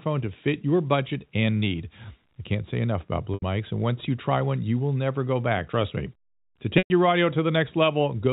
to fit your budget and need. I can't say enough about Blue mics, and once you try one, you will never go back. Trust me. To take your audio to the next level, go